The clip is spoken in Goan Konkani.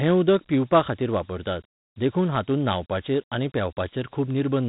हें उदक पिवपाखातीर वापरतात, देखून हातूंत न्हावपाचेर आनी पेंवपाचेर खूब निर्बंध